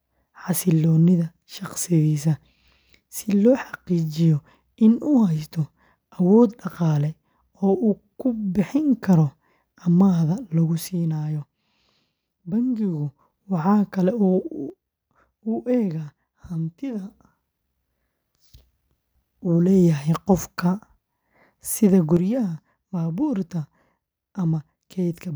xasilloonida shaqadiisa, si loo xaqiijiyo in uu haysto awood dhaqaale oo uu ku bixin karo amaahda lagu siinayo. Bangigu waxa kale oo uu eegaa hantida uu leeyahay qofka, sida guryaha, baabuurta ama kaydka